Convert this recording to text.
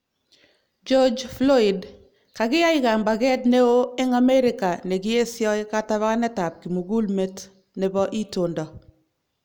George Floyd:Kakiyai kambaget neo eng Amerika nekiesio katabanetab kimukulmet nebo itondo